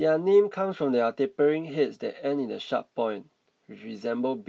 their name comes from their tapering heads that end in a sharp point which resemble